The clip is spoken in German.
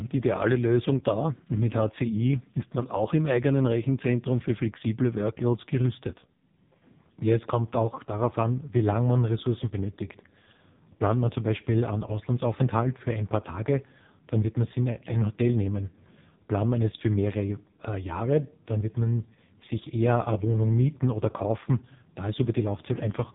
die ideale Lösung dar und mit HCI ist man auch im eigenen Rechenzentrum für flexible Workloads gerüstet. Ja, es kommt auch darauf an, wie lange man Ressourcen benötigt. Plant man zum Beispiel einen Auslandsaufenthalt für ein paar Tage, dann wird man sich ein Hotel nehmen. Plant man es für mehrere äh, Jahre, dann wird man sich eher eine Wohnung mieten oder kaufen, da es über die Laufzeit einfach